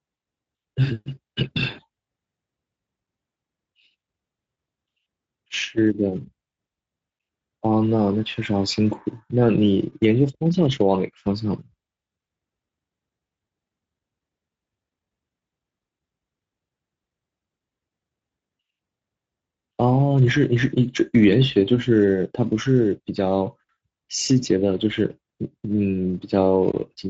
是的，哦，那那确实好辛苦。那你研究方向是往哪个方向呢？哦，你是你是你这语言学就是它不是比较细节的，就是嗯比较怎